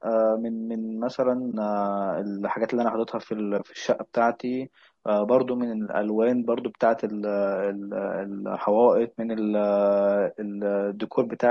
آه من من مثلا آه الحاجات اللي أنا حاططها في ال- في الشقة بتاعتي آه برضو من الألوان برضو بتاعت ال- ال- الحوائط من ال- آه، الديكور بتاع